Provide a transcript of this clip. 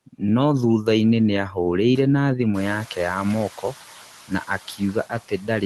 no thutha-inĩ nĩahũrĩire na thimũ yake ya moko na akiũga atĩ ndarĩ